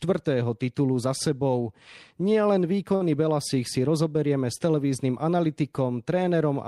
štvrtého titulu za sebou. Nie len výkony Belasich si rozoberieme s televíznym analytikom, trénerom a